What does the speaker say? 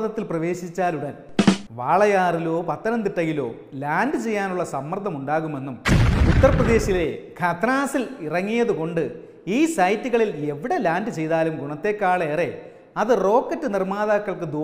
പ്രവേശിച്ചാലുടൻ വാളയാറിലോ പത്തനംതിട്ടയിലോ land ചെയ്യാനുള്ള സമ്മർദ്ദമുണ്ടാകുമെന്നും ഉത്തർപ്രദേശിലെ ഖത്രാസിൽ ഇറങ്ങിയതുകൊണ്ട് ഈ സൈറ്റുകളിൽ എവിടെ ലാൻഡ് ചെയ്താലും ഗുണത്തെക്കാളേറെ അത് റോക്കറ്റ് നിർമ്മാതാക്കൾക്ക്